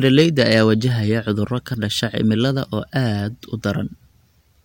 Beeralayda ayaa wajahaya cudurro ka dhasha cimilada oo aad u daran.